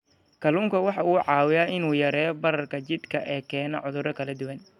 Kalluunku waxa uu caawiyaa in uu yareeyo bararka jidhka ee keena cudurro kala duwan.